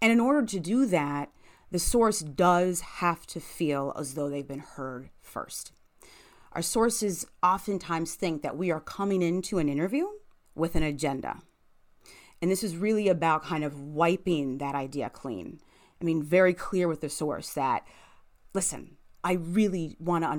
And in order to do that, the source does have to feel as though they've been heard first. Our sources oftentimes think that we are coming into an interview with an agenda. And this is really about kind of wiping that idea clean. I mean, very clear with the source that, listen, I really want to